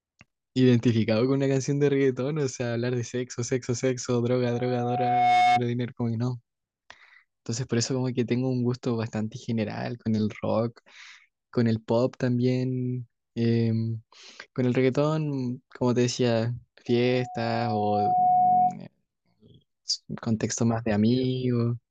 identificado con una canción de reggaetón, o sea, hablar de sexo, sexo, sexo, droga, droga, droga, dinero, dinero, como que no. Entonces, por eso como que tengo un gusto bastante general con el rock, con el pop también, em, con el reggaetón, como te decía, fiestas o mm, s- contexto más de amigos,